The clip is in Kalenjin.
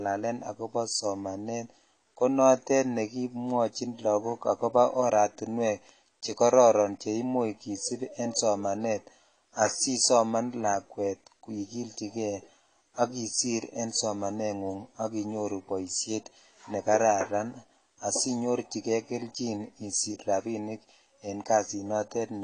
kengalalen akobo somanet konotet nekomwochin lakok akobo che kororon che imuch kisip en domanet asisoman lakwet ikilchikei ak isir en somane gu sk sich boishet ne kararan asinyorchikei kelchin isich rabinik en kasit